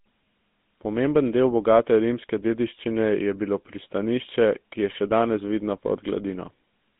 Pomemben del bogate rimske dediščine je bilo pristanišče, ki je še danes vidno pod gladino.